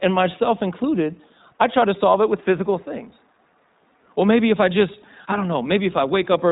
and myself included, I try to solve it with physical things. Well, maybe if I just, I don't know, maybe if I wake up